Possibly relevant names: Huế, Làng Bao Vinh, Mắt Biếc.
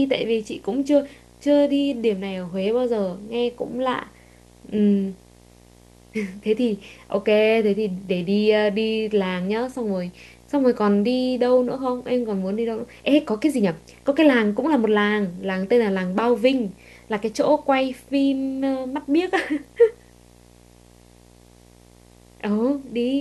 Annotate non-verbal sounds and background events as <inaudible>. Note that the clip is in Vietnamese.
tại vì chị cũng chưa chưa đi điểm này ở Huế bao giờ, nghe cũng lạ. Ừm, thế thì ok, thế thì để đi ờ, đi làng nhá, xong rồi xong rồi còn đi đâu nữa không? Em còn muốn đi đâu nữa? Ê có cái gì nhở? Có cái làng cũng là một làng, làng tên là làng Bao Vinh, là cái chỗ quay phim ờ, Mắt Biếc á. <laughs> Ừ, đi.